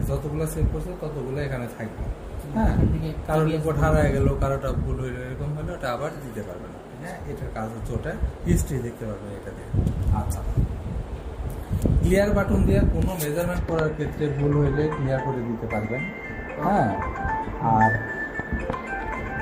যতগুলো সেভ করছেন ততগুলো এখানে থাকবে হ্যাঁ কারোর রিপোর্ট হারা গেল কারোটা ভুল হইলো এরকম হলে ওটা আবার দিতে পারবে না হ্যাঁ এটার কাজ হচ্ছে ওটা হিস্ট্রি দেখতে পারবেন এটা দিয়ে আচ্ছা ক্লিয়ার বাটন দিয়ে কোনো মেজারমেন্ট করার ক্ষেত্রে ভুল হইলে ক্লিয়ার করে দিতে পারবেন হ্যাঁ আর